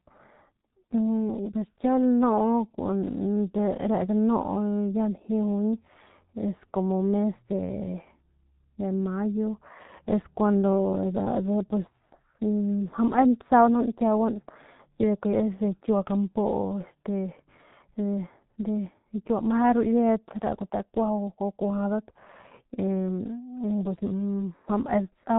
Pus kiau lnu kun de re ganu kumu mes de mayo es cuando mjua me ntsaunan kiaguan lo que es de kiua kampu este de meje ru liedat mjau me datsau